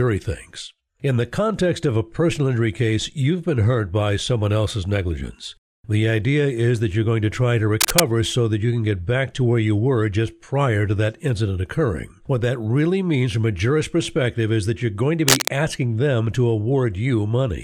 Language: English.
jury thinks. In the context of a personal injury case, you've been hurt by someone else's negligence. The idea is that you're going to try to recover so that you can get back to where you were just prior to that incident occurring. What that really means from a jurist perspective is that you're going to be asking them to award you money.